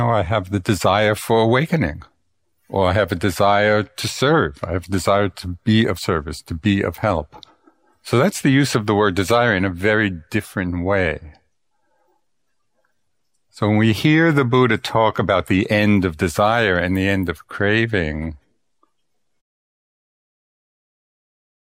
know, I have the desire for awakening, or I have a desire to serve. I have a desire to be of service, to be of help. So that's the use of the word desire in a very different way. So when we hear the Buddha talk about the end of desire and the end of craving, you really need to understand